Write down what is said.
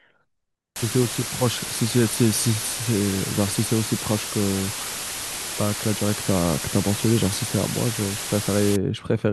Si c'est aussi proche, si c'est si- si- si c'est- genre si c'est aussi proche que pas que la durée que t'as que t'as mentionnée, genre si c'est à moi, je, je préférais je préfère